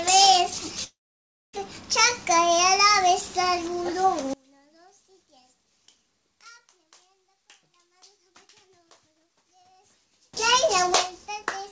Saludo Uno, dos y tres. Aprendiendo ah, con la mano, apretando los pies. Y la vuelta te